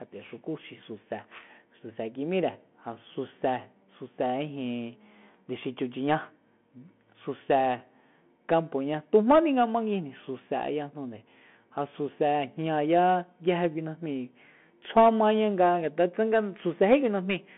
ja xuku xi suse suse kim'íre ja suse- suse ijin ndexichuchiñá suse kampoña tujmáni nga manguijni suse ayajnunde ja suse jñaya nguije kui najmíi tsjua maña nga ngat'a tsanga susejí kui najmi